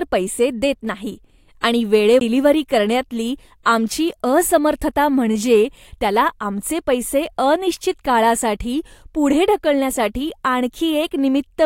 पैसे देत नाही आणि वेळेवर डिलिव्हरी करण्यातली आमची असमर्थता म्हणजे त्याला आमचे पैसे अनिश्चित काळासाठी पुढे ढकलण्यासाठी आणखी एक निमित्त